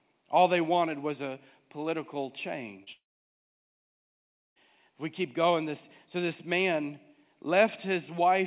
All they wanted was a political change. If we keep going, this so this man left his wife